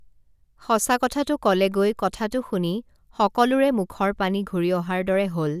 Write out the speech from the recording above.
সঁচা কথাটো কলেগৈ কথাটো শুনি সকলোৰে মুখৰ পানী ঘুৰি অহাৰ দৰে হল